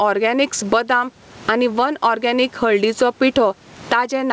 organics बदाम आनी One Organic हळदीचो पिठो ताजें